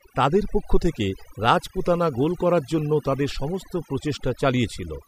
তাদের পক্ষ থেকে, রাজপুতানা গোল করার জন্য তাদের সমস্ত প্রচেষ্টা চালিয়েছিল।